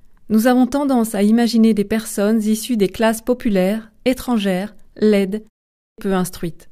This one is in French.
Nous avons tendance à imaginer des personnes issues des classes populaires, étrangères, laides peu instruites.